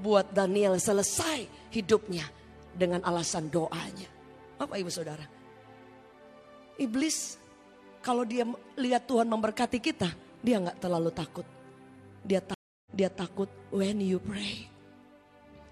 membuat Daniel selesai hidupnya dengan alasan doanya. Bapak Ibu Saudara, iblis kalau dia lihat Tuhan memberkati kita, dia nggak terlalu takut. Dia takut when you pray.